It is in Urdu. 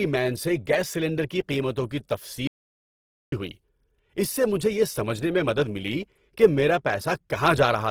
مین سے گیس سلنڈر کی قیمتوں کی تفصیل ہوئی۔ اس سے مجھے یہ سمجھنے میں مدد ملی کہ میرا پیسہ کہاں جا رہا